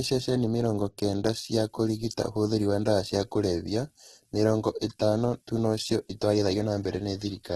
cecheni mĩrongo kenda cia kũrigita ũhũthĩri wa ndawa cia kũrebia, mĩrongo ĩtano tu nocio iratwarithio nambere nĩ thirikari